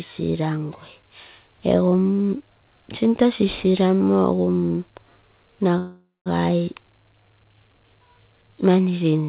sisrangui. Egu sinto sisiramo egu mm nagai-nagai mani lennia